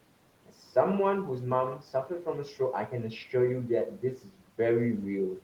as someone whose mom suffered from a stroke I can assure you that this is very real